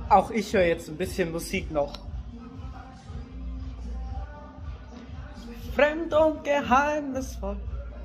Auch ich höre jetzt ein bisschen Musik noch. Fremd und geheimnisvoll.